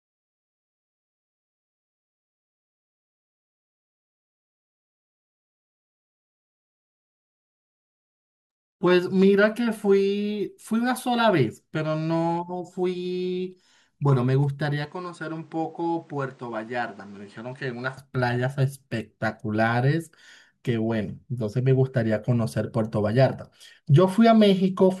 Pues mira que fui, fui una sola vez, pero no fui, bueno, me gustaría conocer un poco Puerto Vallarta. Me dijeron que hay unas playas espectaculares, que bueno, entonces me gustaría conocer Puerto Vallarta. Yo fui a México, fui